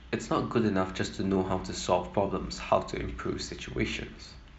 it's not good enough just to know how to solve problems how to improves situations